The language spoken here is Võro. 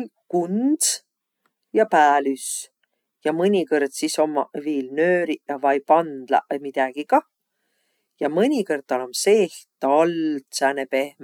kunds ja päälüs. Ja mõnikõrd sis ommaq viil nööriq vai pandlaq vai midägi kah. Ja mõnikõrd tal om seeh tald, sääne pehmeq.